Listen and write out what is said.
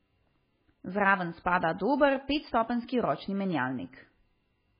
Zraven spada dober petstopenjski ročni menjalnik.